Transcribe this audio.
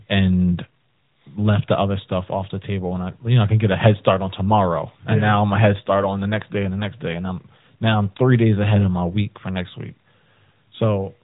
and left the other stuff off the table. And I, you know, I can get a head start on tomorrow. And yeah. now I'm a head start on the next day and the next day. And I'm, now I'm three days ahead of my week for next week. So